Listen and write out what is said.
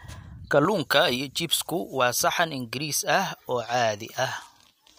Kalluunka iyo chips-ku waa saxan Ingiriis ah oo caadi ah.